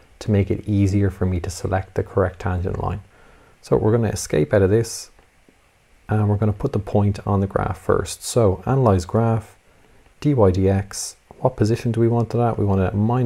to make it easier for me to select the correct tangent line. So we're going to escape out of this and we're going to put the point on the graph first. So analyze graph, dy dx, what position do we want that at? We want it at minus